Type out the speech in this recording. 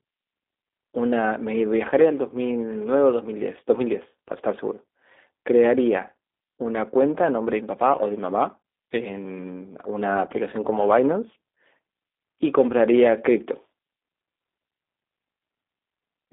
una... Me viajaría al 2009 o dos Dos mil diez. dos mil diez, para estar seguro. crearía una cuenta a nombre de mi papá o de mi mamá en una aplicación como Binance y compraría cripto.